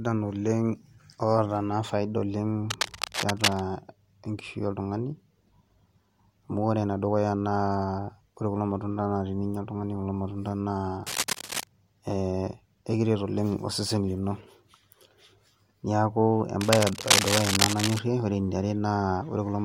sidan oleng oota naa faida oleng tiatua enkishui oltung'ani, amu ore enedukuya naa ore kulo matunda na teninya oltung'ani kulo matunda naa ekiret oleng osesen lino. Niaku ebae edukuya ina nanyorrie. Ore eniare naa ore kulo